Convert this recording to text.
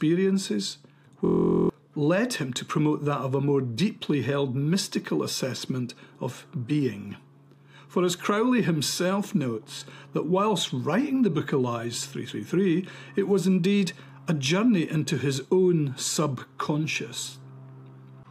experiences, led him to promote that of a more deeply held mystical assessment of being. For as Crowley himself notes, that whilst writing the book of Lies 333, it was indeed a journey into his own subconscious.